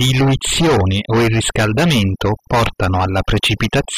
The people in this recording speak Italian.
diluizione o il riscaldamento portano alla precipitazione